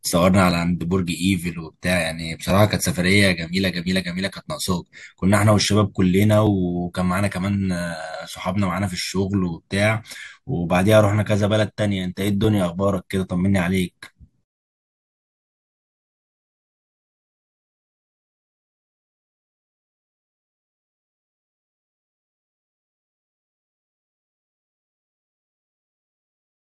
صورنا على عند برج ايفل وبتاع يعني بصراحة كانت سفرية جميلة جميلة جميلة كانت ناقصاك كنا احنا والشباب كلنا وكان معانا كمان آه، صحابنا معانا في الشغل وبتاع وبعديها رحنا كذا بلد تانية انت ايه الدنيا اخبارك كده طمني عليك